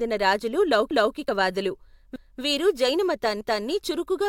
రాజులు లౌకికవాదులు, వీరు జైనమతాన్ని చురుకుగా